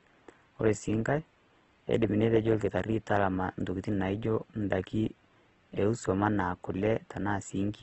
Ore sii ngai eidim netejo lkitarri talama intokitin naijo indaki osuam anaa kole anaa sii